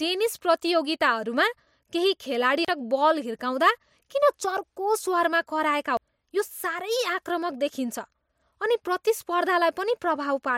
tennis प्रतियोगिताहरूमा केही खेलाडीहरूले पटक बल हिर्काउँदा किन चर्को स्वरमा कराएका यो साह्रै आक्रामक देखिन्छ अनि प्रतिस्पर्धालाई पनि प्रभाव